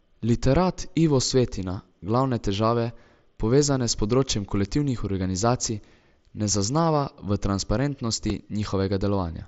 Literat Ivo Svetina glavne težave, povezane s področjem kolektivnih organizacij, ne zaznava v transparentnosti njihovega delovanja.